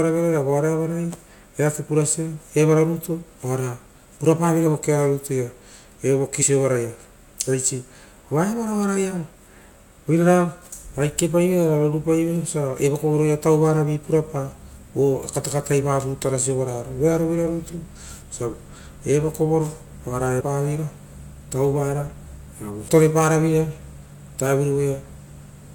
rarei re a vapurosia avaroi, erara rutu oara pura paveira vokia rutu ia. Evo voki soraraia uva eva oaia oirara ragai kekepai vera ra rorupaivere rara evo kovorovi ia tauva ra purapa vo kata katai pa vuta roia. Vearovira rutu osia evokovo oia taurara, voisia toreparavere ra ovutarovaia